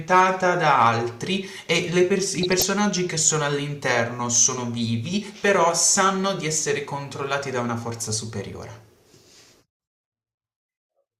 inventata da altri e le pers- i personaggi che sono all'interno sono vivi, però sanno di essere controllati da una forza superiore.